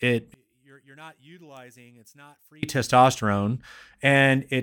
it you're you're not utilizing it's not free testosterone, and it